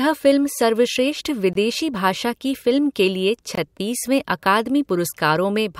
यह फिल्म सर्वश्रेष्ठ विदेशी भाषा की फिल्म के लिए छत्तीसवें अकादमी पुरस्कारों में